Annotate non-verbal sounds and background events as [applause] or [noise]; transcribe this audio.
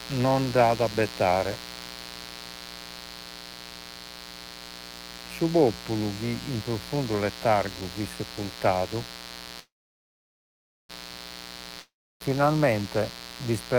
Non nd'at a bettare. Su pobulu chi in profundu letargu fit [unintelligible] finalmente